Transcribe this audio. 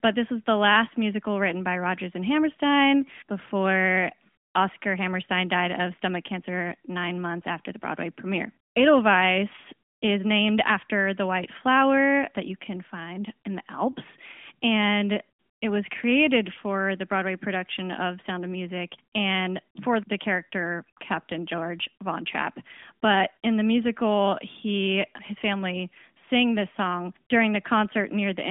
But this was the last musical written by Rodgers and Hammerstein before Oscar Hammerstein died of stomach cancer nine months after the Broadway premiere. Edelweiss is named after the white flower that you can find in the Alps. And it was created for the Broadway production of Sound of Music and for the character Captain George Von Trapp. But in the musical, he his family sing this song during the concert near the